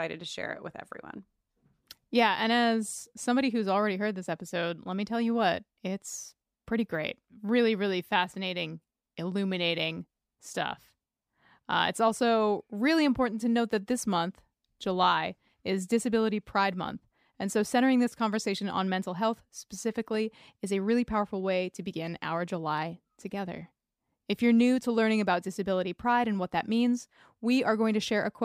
to share it with everyone. Yeah, and as somebody who's already heard this episode, let me tell you what, it's pretty great. Really, really fascinating, illuminating stuff. Uh, it's also really important to note that this month, July, is Disability Pride Month. And so, centering this conversation on mental health specifically is a really powerful way to begin our July together. If you're new to learning about disability pride and what that means, we are going to share a quote